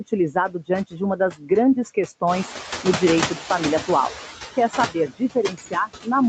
utilizado diante de uma das grandes questões no direito de família atual, que é saber diferenciar